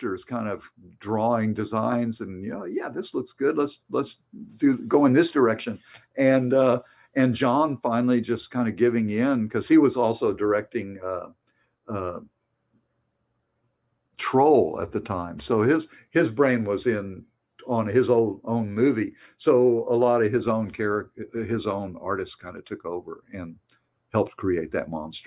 kind of drawing designs and you know yeah this looks good let's let's do go in this direction and uh and john finally just kind of giving in because he was also directing uh uh troll at the time so his his brain was in on his old own movie so a lot of his own character his own artists kind of took over and helped create that monster